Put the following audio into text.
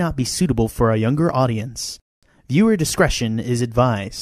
not be suitable for a younger audience. Viewer discretion is advised.